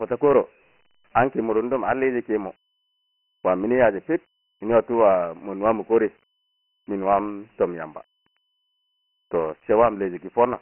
ta kọrọ ankị mụdụndụm a lijị kịịmụ waam mịnị yaajị pip mịnị watụ wa mọnd wamụ kọrị mịn waam tọm yamba to sẹ waam lịịzị ki pọnọ